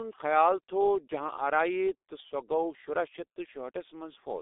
سُند خیال تھوو جہاں آرایہ تہٕ سوٗ گوٚ شُراہ شیتھ تہٕ شُہأٹھس منٛز فوت